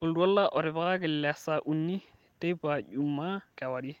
oltuala otipikaki le saa uni teipa jumaa kewarie